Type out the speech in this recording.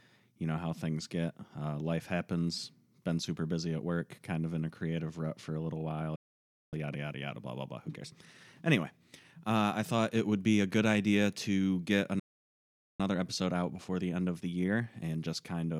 you know how things get. Uh, life happens. Been super busy at work, kind of in a creative rut for a little while, yada, yada, yada, blah, blah, blah. Who cares? Anyway, uh, I thought it would be a good idea to get another episode out before the end of the year and just kind